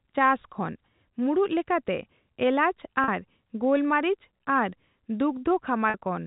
ᱪᱟᱥ ᱠᱷᱚᱱ, ᱢᱩᱲᱩᱫ ᱞᱮᱠᱟᱛᱮ ᱮᱞᱟᱪ ᱟᱨ ᱜᱳᱞᱢᱟᱨᱤᱪ ᱟᱨ ᱫᱩᱜᱫᱽᱷᱚ ᱠᱷᱟᱢᱟᱨ ᱠᱷᱚᱱ